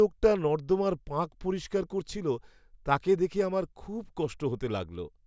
লোকটা নর্দমার পাঁক পরিষ্কার করছিল, তাকে দেখে আমার খুব কষ্ট হতে লাগল।